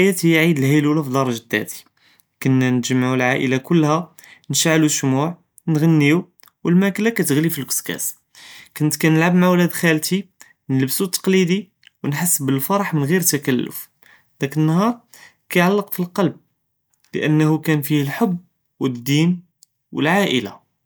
היא עיד אלעיילולה פדאר ג׳דאתי، כנא נתג׳מעו אלעאילה כולהא פדאר ג׳דאתי, נשעלו שמוע נע׳ניו ולאכּלה כתע׳לי פלאכסכּאס، كنت כנלעב מע ולד ח׳אלתי, נלבסו תקּלידי ונחס בלפרח מן ע׳יר תקּלף, דכּ נהאר כיעלק פלקלב לאנהו כאן פיה חוב ואלדין ואלעאילה.